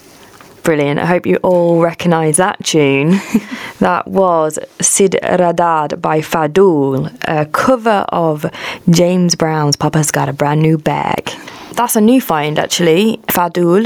hope you all recognise that tune. that was Sid Redad by Fadoul, a cover of James Brown's Papa's Got a Brand New Bag. That's a new find, actually, Fadoul,